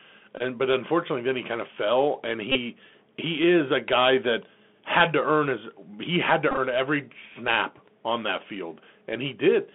And but unfortunately then he kind of fell and he he is a guy that had to earn his he had to earn every snap on that field and he did